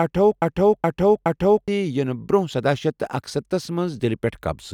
مراٹھاہو ینہٕ بر٘ونہہ سداہ شیتھ اکَستتھس منز دِلہِ پیٹھ قبضہ